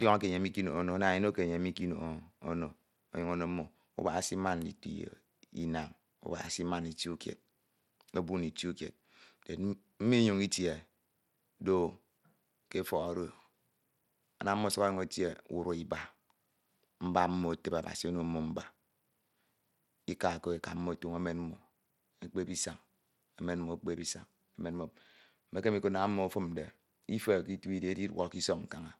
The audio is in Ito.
idiọñọ eke enye mikenoho ono ama enye ono eke enye mikenoho no, ana enye ono eke enye mikenoho no ọnyuñ ono mmo ubak esiman ndito inañ, ubak esimano ituikied, oburi ituikied mmo inyuñ itie ke efọk oro, ama mmo ọsuk ọnyuñ etie urua iba mba mmo etibe, Abasi ono mmo mba ika ko o eka mmo otoño emen mmo ekpep isañ emen mmo dkpep isañ emen mono, miekeme ikud naña mmo etimde ike ko itie idi, ediduo k'isọñ kaña